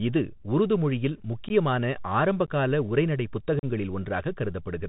இது உருது மொழியில் முக்கியமான ஆரம்பகால உரைநடைப் புத்தகங்களில் ஒன்றாகக் கருதப்படுகிறது.